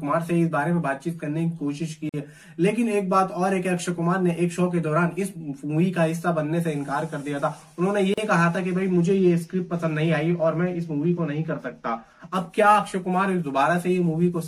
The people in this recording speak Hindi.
कुमार से इस बारे में बातचीत करने की कोशिश की है लेकिन एक बात और है कि अक्षय कुमार ने एक शो के दौरान इस मूवी का हिस्सा बनने से इनकार कर दिया था उन्होंने ये कहा था कि भाई मुझे ये स्क्रिप्ट पसंद नहीं आई और मैं इस मूवी को नहीं कर सकता अब क्या अक्षय कुमार दोबारा से ये मूवी को